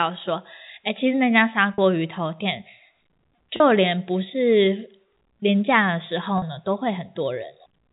说，哎，其实那家砂锅鱼头店，就连不是廉价的时候呢，都会很多人。